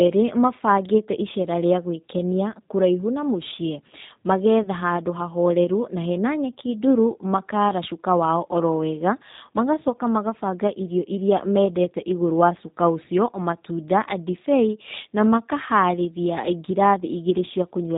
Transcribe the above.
erĩ mabangĩte icera rĩa gwĩkenia, kũraihu na mũciĩ, mageetha handũ hahoreru na hena nyeki nduru makara cuka wao oro wega. Magacoka magabanga irio iria mendete igũrũ rĩa cuka ũcio, matunda, ndibei na makaharĩria ngirathi igĩrĩ cia kũnyua